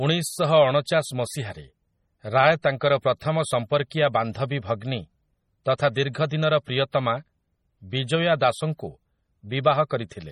ଉଣେଇଶଶହଅଣଚାଶ ମସିହାରେ, ରାୟ ତାଙ୍କର ପ୍ରଥମ ସମ୍ପର୍କୀୟା ବାନ୍ଧବୀ ଭଗ୍ନୀ ତଥା ଦୀର୍ଘ ଦିନର ପ୍ରିୟତମା ବିଜୋୟା ଦାସଙ୍କୁ ବିବାହ କରିଥିଲେ ।